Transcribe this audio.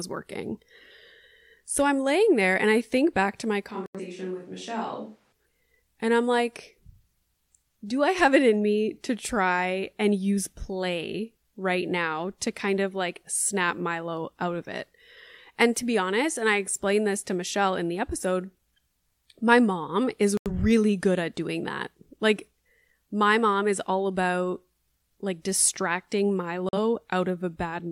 was working. So I'm laying there and I think back to my conversation with Michelle. And I'm like, do I have it in me to try and use play right now to kind of like snap Milo out of it? And to be honest, and I explained this to Michelle in the episode, my mom is really good at doing that. Like, my mom is all about like distracting Milo out of a bad